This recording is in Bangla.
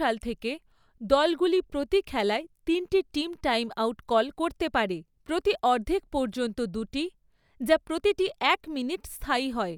সাল থেকে, দলগুলি প্রতি খেলায় তিনটি টিম টাইমআউট কল করতে পারে, প্রতি অর্ধেক পর্যন্ত দুটি, যা প্রতিটি এক মিনিট স্থায়ী হয়।